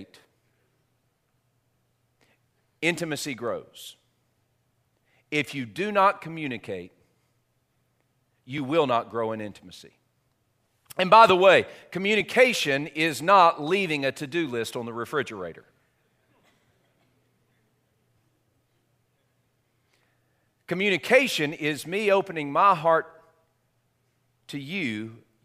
intimacy grows. If you do not communicate, you will not grow in intimacy. And by the way, communication is not leaving a to do list on the refrigerator. Communication is me opening my heart to you,